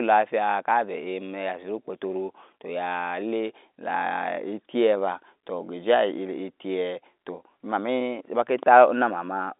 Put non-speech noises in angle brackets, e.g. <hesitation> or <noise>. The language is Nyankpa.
olafiya ka ve a zit okpatɔrɔɔ ya ɛlɛ ya ɛlɛ ba tɔɔ gaijiya ɛtɛ tɔɔ makin tap onumama. <hesitation>